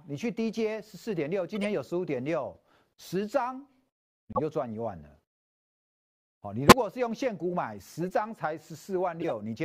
你去低阶十四点六，今天有十五点六，十张，你就赚一万了。哦，你如果是用现股买，十张才十四万六，你今